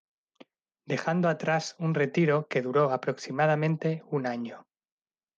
Dejando atrás un retiro que duro aproximadamente un año.